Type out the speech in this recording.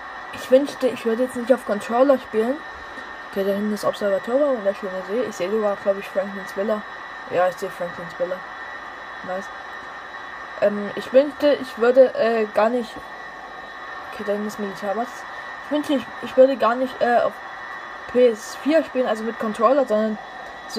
Ich wünschte, ich würde jetzt nicht auf Controller spielen. Okay, da hinten ist Observatorium und der schöne See. Ich sehe sogar, glaube ich, Franklins Villa. Ja, ich sehe Franklins Villa. Nice. Ähm, ich wünschte, ich würde äh, gar nicht. Okay, dann ist Was? Ich wünschte, ich, ich würde gar nicht äh, auf PS4 spielen, also mit Controller, sondern so